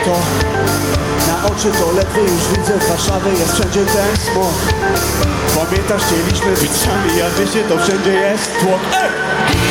to Na oczy to ledwie już widzę, w Warszawie, jest wszędzie ten smog Pamiętasz, chcieliśmy być sami, a gdzieś to wszędzie jest tłok Ej! Pić,